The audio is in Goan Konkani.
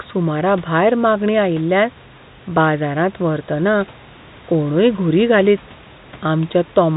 सुमराभायर मागणी आयिल्ल्यान बाजारांत व्हरतना कोणूय घुरी घालीत आमच्या